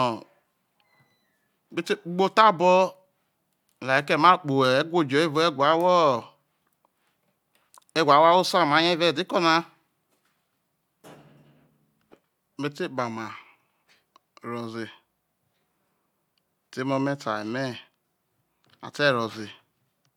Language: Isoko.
me te kpo ugbo tha bo no epano ma kpo egwo jo evao egwo ahwo awosa no ma nya evao edede ko na me te kpama ro ze te emo me te aye a te ro zi